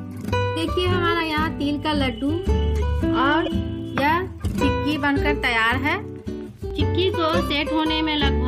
लड्डू और यह चिक्की बनकर तैयार है चिक्की को सेट होने में